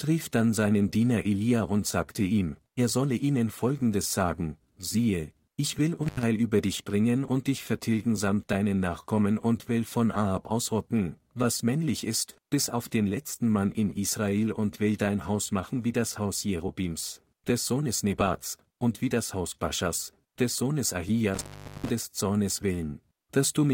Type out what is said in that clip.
rief dann seinen Diener Elia und sagte ihm, er solle ihnen Folgendes sagen, siehe, ich will Unheil über dich bringen und dich vertilgen samt deinen Nachkommen und will von Ahab ausrotten, was männlich ist, bis auf den letzten Mann in Israel und will dein Haus machen wie das Haus Jerobims, des Sohnes Nebats, und wie das Haus Baschas, des Sohnes Ahias, des Zornes willen, dass du